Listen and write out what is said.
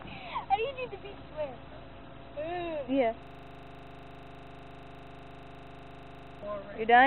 How do you do the beach whale? Ooh. Yeah. You're done?